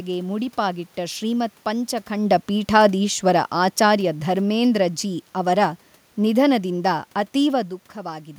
ಮುಡಿಪಾಗಿಟ್ಟ ಶ್ರೀಮದ್ ಪಂಚಖಂಡ ಪೀಠಾಧೀಶ್ವರ ಆಚಾರ್ಯ ಧರ್ಮೇಂದ್ರ ಜೀ ಅವರ ನಿಧನದಿಂದ ಅತೀವ ದುಃಖವಾಗಿದೆ.